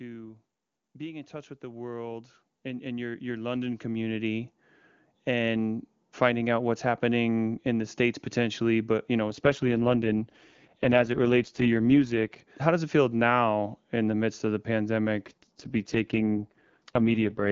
to being in touch with the world and, and your, your London community and finding out what's happening in the States potentially, but, you know, especially in London, and as it relates to your music, how does it feel now in the midst of the pandemic to be taking a media